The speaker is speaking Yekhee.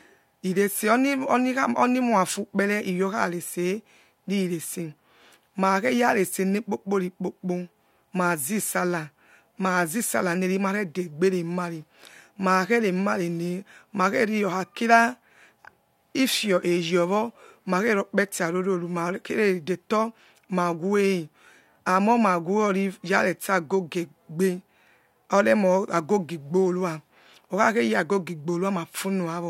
Rese onimuafu ukpere iyokharese rirese makhakheyarese nekpokporikpo mazi sallah makhazissala ne maredegbe remare makhakhere marene makhe ri okhakina ifio eyowo makherokpe to aroro ni makhe detor niave emie mawori raresa agogi igbe aremo agogi igoruwa okhakheyor agogi gborua mafu nobawo